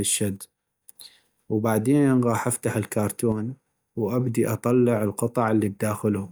للشد ، وبعدين غاح افتح الكارتون وابدي اطلع القطع اللي بداخلو